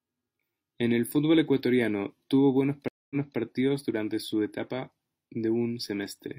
En el fútbol ecuatoriano, tuvo buenos partidos durante su etapa de un semestre.